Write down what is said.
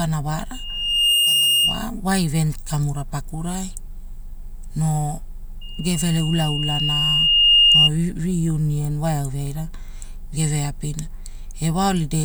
wara. Kwala waa ivent kamura pakurai, noo geve ula ulana noo riiunun wa eau veaira, ewa olidei